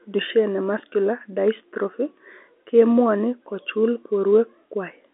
Duchenne muscular dystrophy kemwoni kochul borwek kwai.